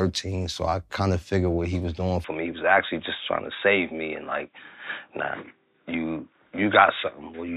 13. So I kind of figured what he was doing for me. He was actually just trying to save me and like, nah, you you got something, or you